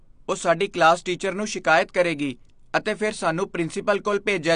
ਉਹ ਸਾਡੀ class teacher ਨੂੰ ਸ਼ਿਕਾਇਤ ਕਰੇਗੀ ਅਤੇ ਫਿਰ ਸਾਨੂੰ ਪ੍ਰਿੰਸੀਪਲ ਕੋਲ ਭੇਜਿਆ